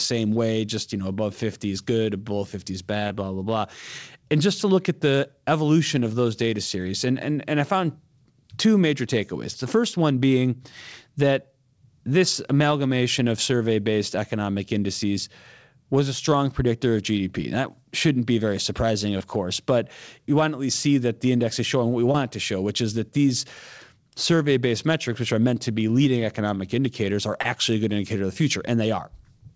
same way, just, you know, above 50 is good, below 50 is bad, blah, blah, blah. And just to look at the evolution of those data series. And, and, and I found two major takeaways. The first one being that this amalgamation of survey based economic indices was a strong predictor of GDP. That shouldn't be very surprising, of course, but you want to at least see that the index is showing what we want it to show, which is that these survey based metrics, which are meant to be leading economic indicators, are actually a good indicator of the future, and they are.